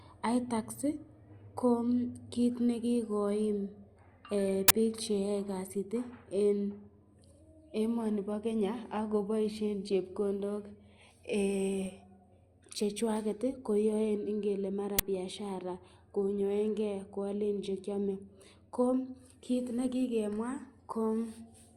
itax ko kit ne kigoim biik che yoe kasit en emoni bo Kenya ak koboisien chepkondok chechwaget koyoen mara biashara konyoenge, koalen che kyome. Ko kiit nekikemwa ko